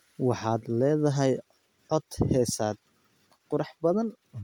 Waxaad leedahay cod heeseed qurux badan.